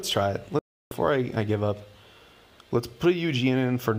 let's try it. Let's, before I, I give up, let's put a Eugene in for